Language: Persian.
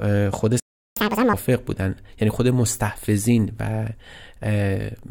خود سربازا هم موافق بودن یعنی خود مستحفظین و